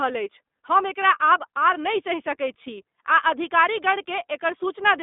रहल अछि। हम एकरा आब आर नहि सहि सकैत छी आ अधिकारीगणकेँ एकर सूचना